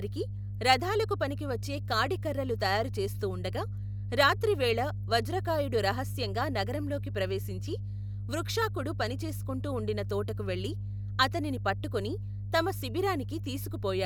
నరికి, రథాలకు పనికివచ్చే కాడి కర్రలు తయారుచేస్తూ ఉండగా, రాత్రివేళ వజ్రకాయుడు రహస్యంగా నగరంలోకి ప్రవేశించి, వృక్షాకుడు పని చేసుకుంటూ ఉండిన తోటకు వెళ్లి, అతనిని పట్టుకుని తమ శిబిరానికి తీసుకుపోయాడు.